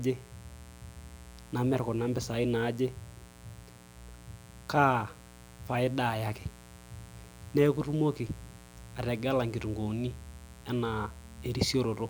namir kuna mpisai naaje, kaa faida ayaki. Neeku itumoki ategela nkitunguuni enaa erisioroto.